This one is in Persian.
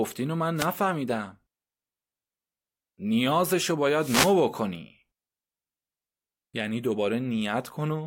گفتین و من نفهمیدم نیازشو باید نو بکنی یعنی دوباره نیت کن و